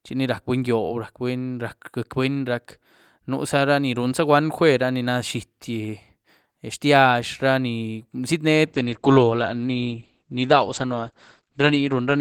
chi ni rac'buny gíohb, rac'buny, rac' gyiec' buny. Nuza raa ni runza gwan jueer áh ni na zhiéty, xtyiaázh, ra ni zyietnee tïé ni rculo laní idauzanú àh, raní runzaruní